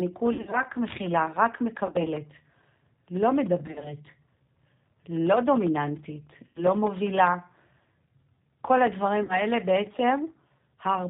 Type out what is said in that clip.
כולי רק מכילה, רק מקבלת, לא מדברת, לא דומיננטית, לא מובילה. כל הדברים האלה בעצם,